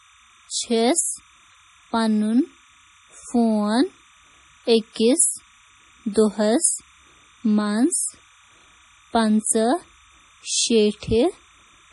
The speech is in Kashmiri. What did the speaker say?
چُھس پنُن فون مُختٔلِف